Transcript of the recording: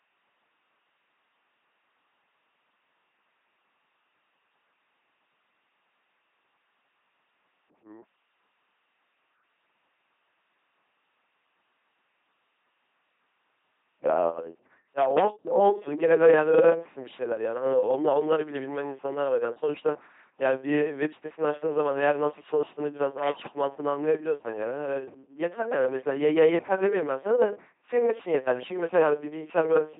Ya ya olsun, olsun gene de yani öğrenmişsin bir şeyler yani hani onlar, onları bile bilmeyen insanlar var yani sonuçta yani bir web sitesini açtığın zaman eğer nasıl çalıştığını biraz az çok mantığını anlayabiliyorsan yani e, yeter yani mesela ya, ya yeter demeyeyim ben sana da senin için yeterli çünkü mesela hani bir bilgisayar mühendisi